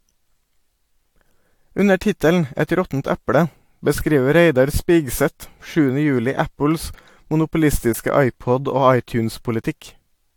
Under tittelen "Et råttent eple" beskriver Reidar Spigseth sjuende juli Apples monopolistiske iPod- og iTunes-politikk.